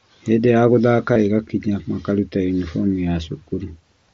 Hindi ya guthaka igakinya na makaruta unibomu ya cukuru